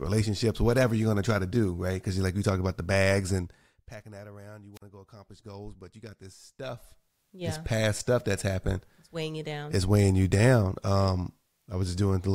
relationships, whatever you're gonna try to do, right? Because like we talked about the bags and packing that around, you want to go accomplish goals, but you got this stuff, yeah. this past stuff that's happened. It's weighing you down. It's weighing you down. Um, I was just doing a little